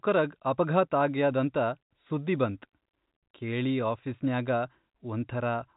ನೌಕರಗ್ ಅಪಘಾತ್ ಆಗ್ಯಾದಂತ ಸುದ್ದಿ ಬಂತ್ ಕೇಳಿ ಆಫೀಸ್ನ್ಯಾಗ ಒಂಥರಾ